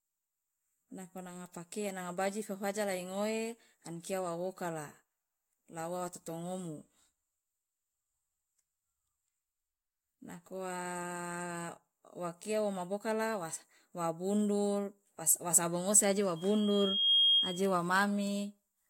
nako nanga pakeang nanga baju ifafaja lai ngoe an kia wa wokala la uwa wa totongomu nako wa wa kia woma bokala wa bundur wasabong osi aje wa bundur aje wa mami